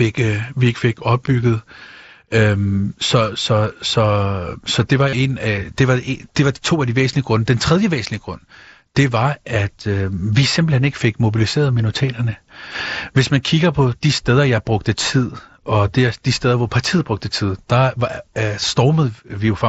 fik, øh, vi ikke fik opbygget. Øhm, så, så, så, så det var en af, det var, det var to af de væsentlige grunde. Den tredje væsentlige grund, det var, at øh, vi simpelthen ikke fik mobiliseret minoriteterne. Hvis man kigger på de steder, jeg brugte tid, og det er de steder, hvor partiet brugte tid, der var, uh, stormede vi jo frem.